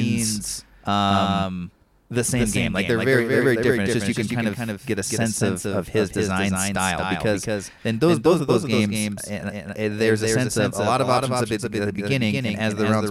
means. Um, the same game. Like they're very they're very different. It's just you can kind of get a sense of of his design style because in those both of those games, and, there's a sense of a lot of options at the, at the beginning, and as the